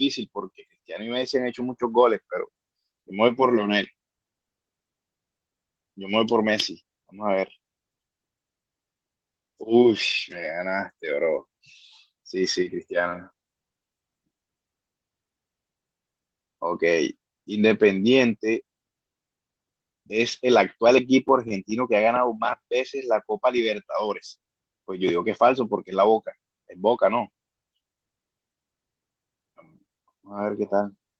difícil porque Cristiano y Messi han hecho muchos goles, pero yo me voy por Lionel, yo me voy por Messi. Vamos a ver. Uy, me ganaste, bro. Sí, sí, Cristiano. Ok. Independiente es el actual equipo argentino que ha ganado más veces la Copa Libertadores. Pues yo digo que es falso porque es la Boca. Es Boca, ¿no? Vamos a ver qué tal.